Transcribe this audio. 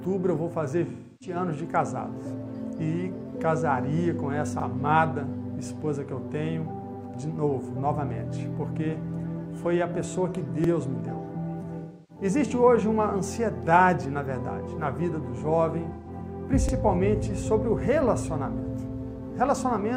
outubro, eu vou fazer anos de casados e casaria com essa amada esposa que eu tenho de novo, novamente, porque foi a pessoa que Deus me deu. Existe hoje uma ansiedade, na verdade, na vida do jovem, principalmente sobre o relacionamento. Relacionamento